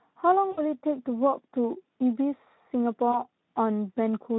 how long will it take to walk to Ibis Singapore on Bencoolen